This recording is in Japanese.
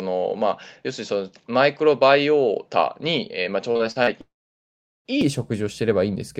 の、まあ、要するにその、マイクロバイオータに、えー、まあ、腸内細菌、いい食事をしてればいいんですけ